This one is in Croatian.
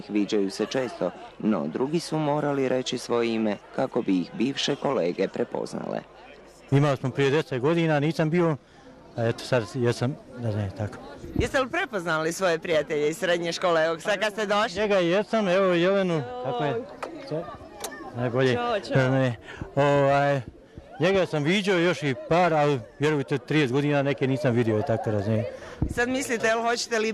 viđaju se često, no drugi su morali reći svoje ime kako bi ih bivše kolege prepoznale. Imali smo prije 10 godina, nisam bio, a eto sad jesam, ne znam, tako. Jeste li prepoznali svoje prijatelje iz srednje škole, evo sad kad ste došli? Njega jesam, evo Jelenu, kako je? najbolje. čao. Ovaj, njega sam vidio još i par, ali vjerujte 30 godina neke nisam vidio tako Sad mislite, jel hoćete li